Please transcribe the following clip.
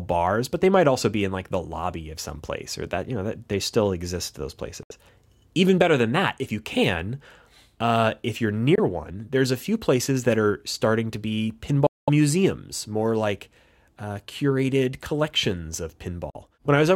bars, but they might also be in like the lobby of some place or that, you know, that they still exist, those places. Even better than that, if you can, uh, if you're near one, there's a few places that are starting to be pinball museums, more like uh, curated collections of pinball. When I was